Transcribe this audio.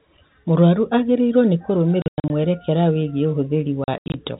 Mũrwaru agĩrĩirwo nĩ kũrũmĩrĩra mwerekera wĩgiĩ ũhũthĩri wa indo